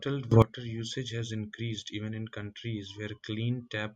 water usage has increased even in countries where clean tap